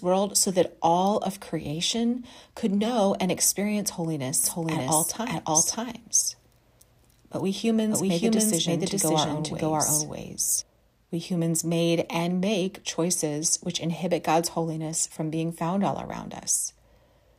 world so that all of creation could know and experience holiness at all times. But we humans made the decision to go our own ways. We humans made and make choices which inhibit God's holiness from being found all around us.